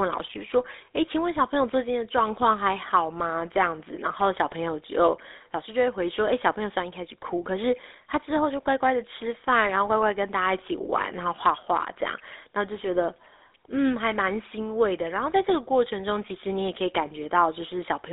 问老师说：“诶，请问小朋友最近的状况还好吗？”这样子，然后小朋友就老师就会回说：“诶，小朋友虽然一开始哭，可是他之后就乖乖的吃饭，然后乖乖跟大家一起玩，然后画画，这样，然后就觉得嗯，还蛮欣慰的。然后在这个过程中，其实你也可以感觉到，就是小朋